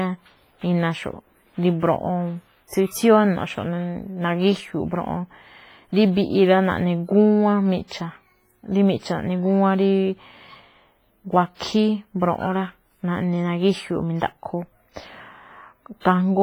inaxo̱ꞌ, rí mbroꞌon, tsíyoo óno̱ꞌxo̱ꞌ, nagíjiu̱u̱ꞌ mbroꞌon. Mbiꞌi rá, naꞌne ngúwán miꞌcha̱, rí miꞌcha naꞌne ngúwán rí wakhíí, mbroꞌon rá, nagíjiu̱u̱ꞌ mi̱ndaꞌkho, kajngó